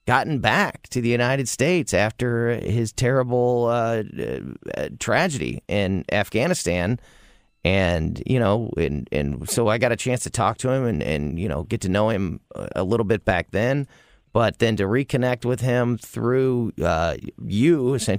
gotten back to the United States after his terrible uh, uh, tragedy in Afghanistan. And, you know, and, and so I got a chance to talk to him and, and, you know, get to know him a little bit back then. But then to reconnect with him through uh, you, essentially,